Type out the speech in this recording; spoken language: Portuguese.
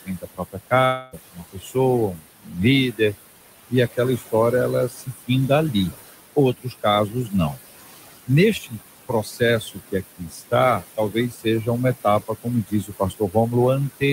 alguém da própria casa, com uma pessoa, um, um líder, e aquela história ela se finda ali. Outros casos não. Neste processo que aqui está talvez seja uma etapa, como diz o pastor Rômulo, anterior